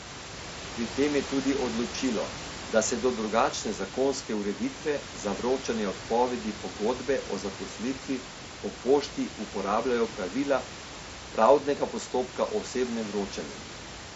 Pri tem je tudi odločilo, da se do drugačne zakonske ureditve za vročanje odpovedi pogodbe o zaposlitvi po pošti uporabljajo pravila pravdnega postopka o osebnem vročanju.